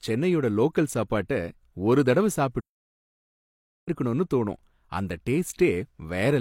சென்னையோட லோக்கல் சாப்பாட்ட ஒரு தடவை சாப்டா இருக்கணும்னு தோணும். அந்த டேஸ்டே வேற